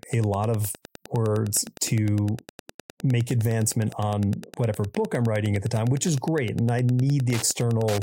a lot of words to make advancement on whatever book I'm writing at the time, which is great. And I need the external